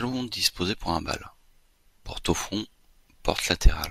salon disposé pour un bal. — Portes au fond ; portes latérales.